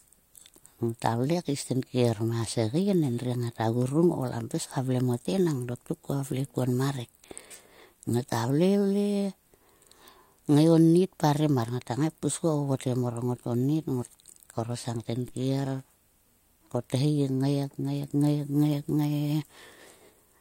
Ngota vle keis mang tenkier ma segein. Endri ngata grung kam pis ka vle mote nang doktuk koa vle kuon ma rek. Ngota vle, vle ngai onit parem mar. Ngata ngai pis kuon vovotgem mor ko ngot onit he. Ngot korosang tenkier kothi kngai ngai, ngai kngai